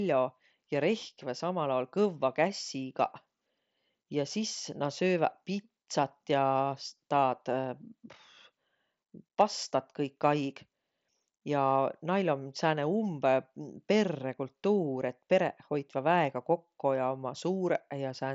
pall'o ja rehkväq samal aol kõvva kässigaq. Ja sis nä sööväq pitsat ja s- taad pastat kõik aig. Ja nail om sääne umbõ perrekultuur, et pereq hoitvaq väega kokko ja ommaq suurõq ja